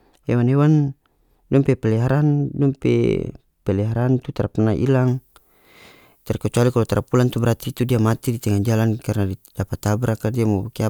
hewan-hewan dong pe peliharaan dong pe peliharaan tu tara perna ilang terkecuali kalu tara pulang tu berarti itu dia mati di tenga jalan karna dia dapa tabrak dia mo